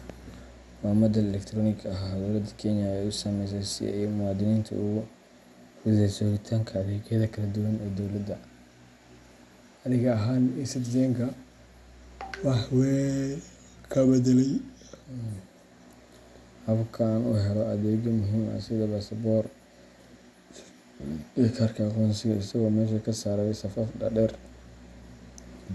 waa madal elektaroonik ah oo dowladda Kenya ay u sameysay si ay muwaadiniinta ugu fududeyso helitaanka adeegyada kala duwan ee dowladda. Aniga ahaan, eCitizenka wuxuu wax weyn ka beddelay habka aan u helo adeegyo muhiim ah sida baasaboorka iyo kaarka aqoonsiga, isagoo meesha ka saaray safaf dhaadheer,